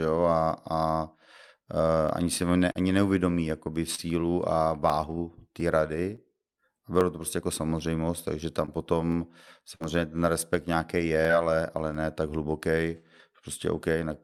jo, a, a uh, ani si ne, ani neuvědomí jakoby sílu a váhu té rady. Berou to prostě jako samozřejmost, takže tam potom samozřejmě ten respekt nějaký je, ale, ale ne tak hluboký. Prostě OK, tak